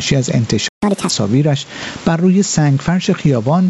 از انتشار تصاویرش بر روی سنگفرش خیابان